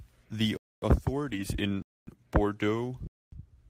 The authorities in Bordeaux